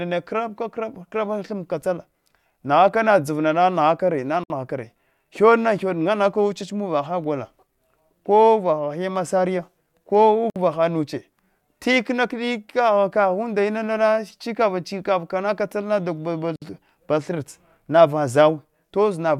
inane krap kaka krapa thim ta katsala nghaka na dzavnama nghakare nanghakara ghyod na ghyodohe ngama nanghaka wawachach muvah gola ko uvaka hiya masariya ko uvaha neche tik naks kaghunanda inana chikavin chikav kana kakala ba thrts thrts tozna